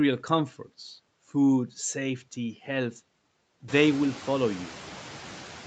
comforts, food, safety, health, they will follow you.